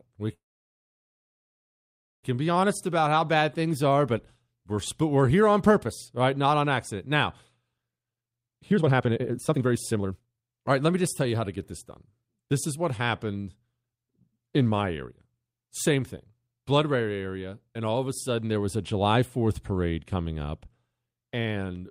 it. We can be honest about how bad things are, but we're sp- we're here on purpose, right? Not on accident. Now, here's what happened. It, it, something very similar. All right, let me just tell you how to get this done. This is what happened in my area. Same thing. Blood Red area, and all of a sudden there was a July 4th parade coming up, and